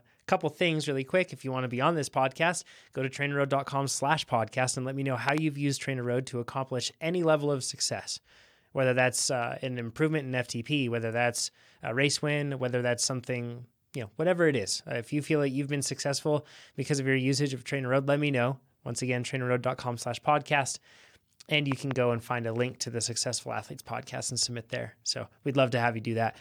couple things really quick. If you want to be on this podcast, go to trainerroad.com slash podcast and let me know how you've used Trainer Road to accomplish any level of success whether that's uh, an improvement in FTP, whether that's a race win, whether that's something, you know, whatever it is. Uh, if you feel that like you've been successful because of your usage of Trainer Road, let me know. Once again, trainerroad.com slash podcast. And you can go and find a link to the Successful Athletes podcast and submit there. So we'd love to have you do that.